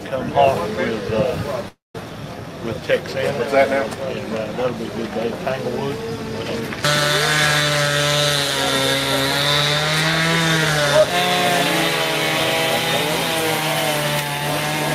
come off with uh, with Texan. What's that now? And uh, that'll be a good day. Tanglewood.